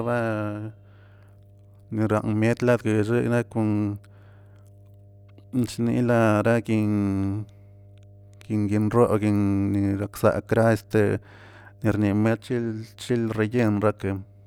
neran mietlabichgue nena kon chnilare yinꞌ guin guinrogueꞌ niraksakra este nierni no chil reyenrake.